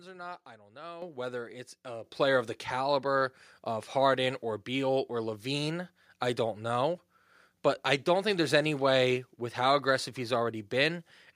or not, I don't know. Whether it's a player of the caliber of Harden or Beal or LaVine, I don't know but I don't think there's any way with how aggressive he's already been